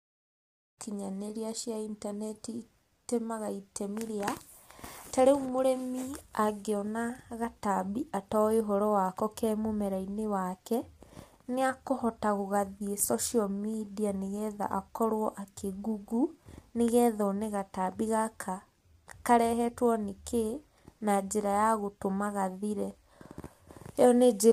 njĩra cia ũkinyanĩria cia intaneti citemaga itemi rĩa, ta rĩu mũrĩmi angĩona gatambi atoĩ ũhoro wako ke mũmera-inĩ wake, nĩ akũhota gũgathiĩ social media nĩgetha akorwo akĩ google nĩgetha one gatambi gaka karehetwo nĩ kĩĩ, na njĩra ya gũtũma gathire. ĩyo nĩ njĩra